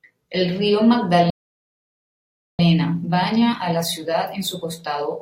El río Magdalena baña a la ciudad en su costado